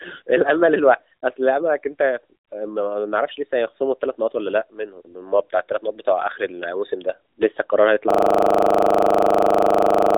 الامل الوحيد اصل الاملك انت ما ما نعرفش لسه هيخصموا الثلاث نقط ولا لا منهم من الماتش بتاع الثلاث نقط بتوع اخر الموسم ده لسه القرار هيطلع دلوقتي